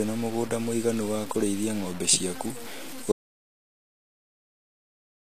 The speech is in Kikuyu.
na mũgũnda mũiganu wa kũrĩithia ng'ombe ciakũ gũra